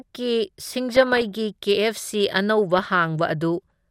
ꯍꯟꯗꯛꯀꯤ ꯁꯤꯡꯖꯃꯩꯒꯤ K F C ꯑꯅꯧꯕ ꯍꯥꯡꯕ ꯑꯗꯨ